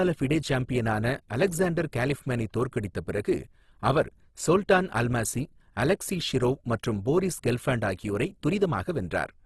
FIDE சாம்பியனான Alexander கலிஃப்மேனைத் தோற்கடித்த பிறகு, அவர் சோல்டான் அல்மாசி, அலெக்ஸி ஷிரோவ் மற்றும் போரிஸ் கெல்ஃபாண்ட் ஆகியோரை துரிதமாக வென்றார்.